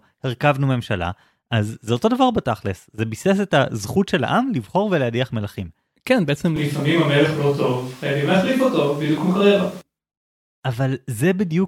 הרכבנו ממשלה, אז זה אותו דבר בתכלס, זה ביסס את הזכות של העם לבחור ולהדיח מלכים. כן, בעצם לפעמים המלך לא טוב, חייבים להחליף אותו, בדיוק כמו קריירה. אבל זה בדיוק